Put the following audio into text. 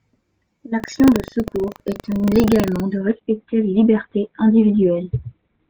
L'action de secours est tenue légalement de respecter les libertés individuelles.